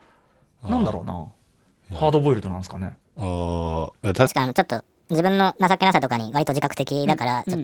なんだろうな。ハードボイルドなんですかね。あ確かにちょっと自分の情けなさとかに割と自覚的だから、ちょっ